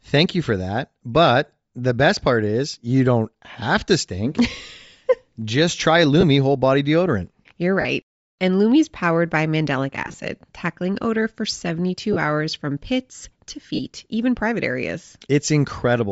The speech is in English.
Thank you for that. But the best part is you don't have to stink. just try Lume whole body deodorant. You're right. And Lume's powered by mandelic acid, tackling odor for 72 hours from pits to feet, even private areas. It's incredible.